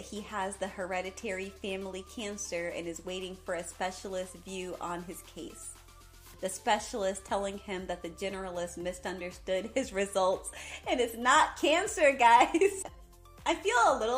he has the hereditary family cancer and is waiting for a specialist view on his case. The specialist telling him that the generalist misunderstood his results and it's not cancer, guys. I feel a little